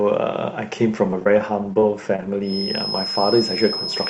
uh I came from a very humble family uh my father is actually a construction